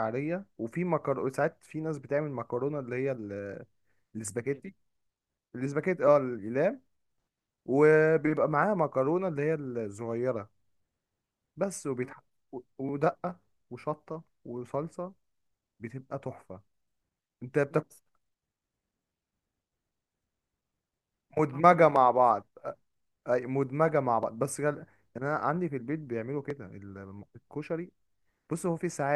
وشعريه وفي مكرونه ساعات في ناس بتعمل مكرونه اللي هي ال- الاسباجيتي الاسباجيتي اه الاقلام وبيبقى معاها مكرونه اللي هي الصغيره بس وبيتح... و- ودقة وشطة وصلصة بتبقى تحفة انت بتاكل مدمجة مع بعض اي مدمجة مع بعض بس جل... يعني انا عندي في البيت بيعملوا كده الم- الكشري بص هو في ساعات